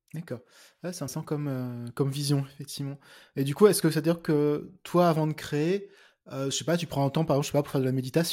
D'accord. c'est intéressant euh, comme, vision, effectivement. Et du coup, est-ce que ça veut dire que toi, avant de créer, euh, je sais pas, tu prends un temps, par exemple, je sais pas, pour faire de la méditation,